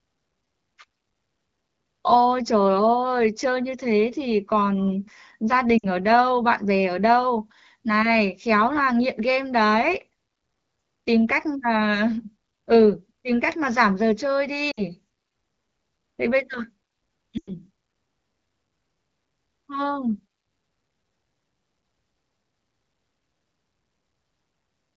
Ôi trời ơi, chơi như thế thì còn gia đình ở đâu, bạn bè ở đâu. Này, khéo là nghiện game đấy. Tìm cách mà ừ, tìm cách mà giảm giờ chơi đi. Thế bây giờ ừ. Không.